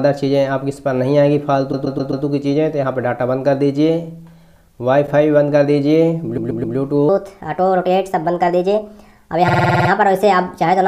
चीज़ें आप किस पर नहीं आएंगी फालतू की चीज़ें तो यहाँ पर डाटा बंद कर दीजिए वाईफाई बंद कर दीजिए ब्लूटूथ ऑटो रोटेट सब बंद कर दीजिए अब यहाँ पर वैसे आप चाहे तो ना